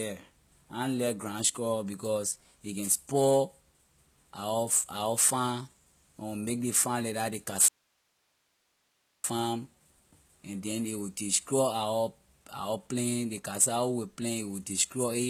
yeah I na like ground squirrel because a can spoil our our farm when we make ley farm like that ley cassava farm and then a will destroy our our plant ley cassava where we will plant a will destroy it